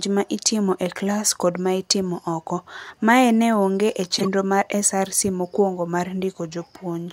ma itimo e klas kod maitimo oko. Mae neonge e chenro mar SRC mokwongo mar ndiko jopuonj.